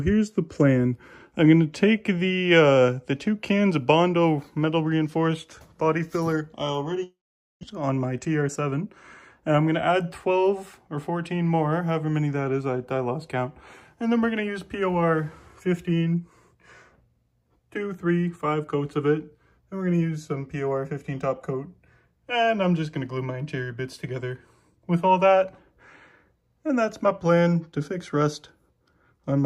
here's the plan. I'm going to take the uh, the two cans of Bondo metal reinforced body filler I already on my TR7 and I'm going to add 12 or 14 more, however many that is, I, I lost count. And then we're going to use POR 15, three, five coats of it. And we're going to use some POR 15 top coat and I'm just going to glue my interior bits together with all that. And that's my plan to fix rust on my